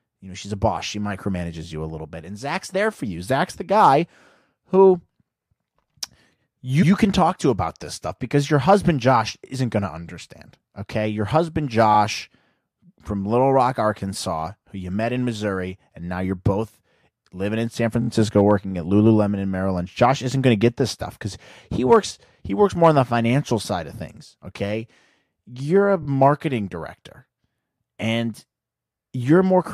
you know, she's a boss. She micromanages you a little bit. And Zach's there for you. Zach's the guy who you can talk to about this stuff because your husband Josh isn't going to understand. Okay. Your husband Josh from Little Rock, Arkansas, who you met in Missouri, and now you're both living in San Francisco working at Lululemon in Maryland. Josh isn't going to get this stuff cuz he works he works more on the financial side of things, okay? You're a marketing director and you're more